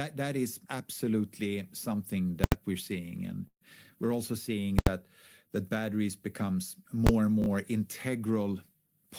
That that is absolutely something that we're seeing, and we're also seeing that that batteries becomes more and more integral